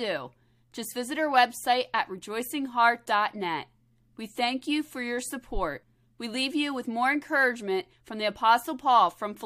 do just visit our website at rejoicingheart.net. We thank you for your support. We leave you with more encouragement from the Apostle Paul from